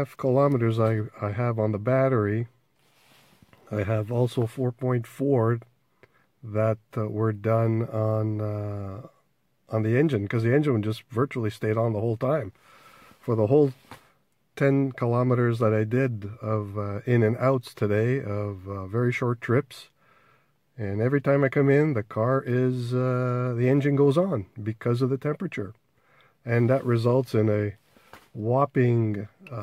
half kilometers I, I have on the battery, I have also 4.4 that uh, were done on on the engine because the engine just virtually stayed on the whole time. For the whole 10 kilometers that I did of uh, in and outs today of uh, very short trips. And every time I come in, the car is, uh, the engine goes on because of the temperature. And that results in a whopping